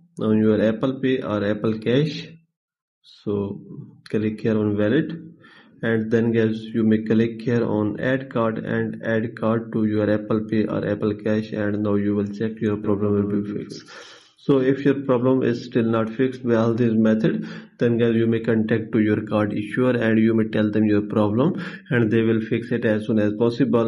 on your apple pay or apple cash so click here on wallet and then guys you may click here on add card and add card to your apple pay or apple cash and now you will check your problem will be fixed so if your problem is still not fixed by all these methods then guys you may contact to your card issuer and you may tell them your problem and they will fix it as soon as possible